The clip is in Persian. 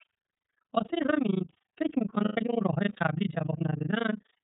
واسه همین فکر میکنم اگه اون راههای قبلی جواب ندادن